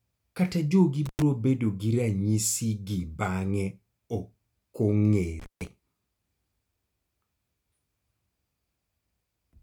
kata jogi biro bedo gi ranyisi gi bang'e ok ong'ere